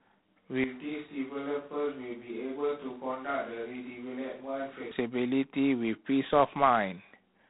with this developer will be able to conduct the redevelopment feasibility with peace of mind